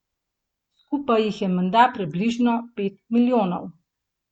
Skupaj jih je menda približno pet milijonov.